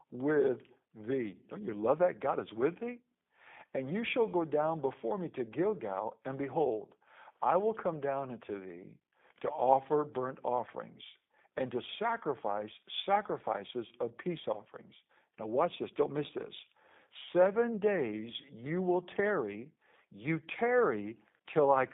with thee. Don't you love that? God is with thee? And you shall go down before me to Gilgal, and behold, I will come down unto thee to offer burnt offerings and to sacrifice sacrifices of peace offerings. Now, watch this, don't miss this. Seven days you will tarry, you tarry till I